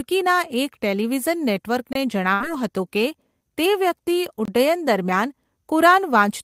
તુર્કીના એક ટેલિવિઝન નેટવર્કને જણાવ્યુંં હતું કે તે વ્યક્તિ ઉડ્ડયન દરમિયાન કુરાન વાંચતો